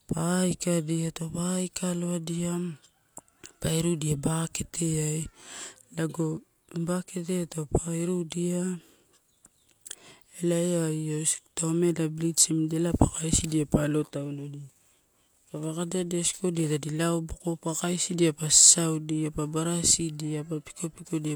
Pa aikadia, taupe aikaloadia, pa irudia bak et eai lago baketeai taupe irudia, elai eeia io taupe amela blitsimdia ela pa kaisidia pa alo tau lo dia. Taupa kadadia sikodia tadi auboko pa kaisidia pa sasaundia, pa barasidia,